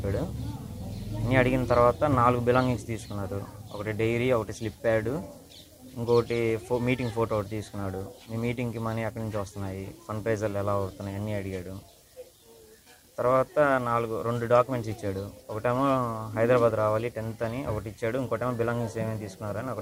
చెప్పాడు అన్నీ అడిగిన తర్వాత నాలుగు బిలాంగింగ్స్ తీసుకున్నారు ఒకటి డైరీ ఒకటి స్లిప్ ప్యాడు ఇంకోటి ఫో మీటింగ్ ఫోటో ఒకటి తీసుకున్నాడు మీ మీటింగ్కి మనీ అక్కడి నుంచి వస్తున్నాయి ఫండ్ ప్రైజర్లు ఎలా అవుతున్నాయి అన్నీ అడిగాడు తర్వాత నాలుగు రెండు డాక్యుమెంట్స్ ఇచ్చాడు ఒకటేమో హైదరాబాద్ రావాలి టెన్త్ అని ఒకటి ఇచ్చాడు ఇంకోటేమో బిలాంగింగ్స్ ఏమేమి తీసుకున్నారని ఒక